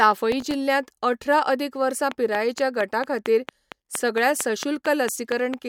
चांफई जिल्ल्यांत अठरा अदीक वर्सां पिरायेच्या गटा खातीर सगळ्या सशुल्क लसीकरण